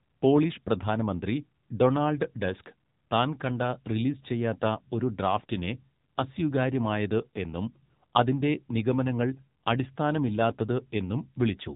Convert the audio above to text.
Polish പ്രധാനമന്ത്രി Donald Tusk താൻ കണ്ട റിലീസ് ചെയ്യാത്ത ഒരു ഡ്രാഫ്റ്റിനെ അസ്വീകാര്യമായത് എന്നും അതിന്റെ നിഗമനങ്ങൾ അടിസ്ഥാനമില്ലാത്തത് എന്നും വിളിച്ചു.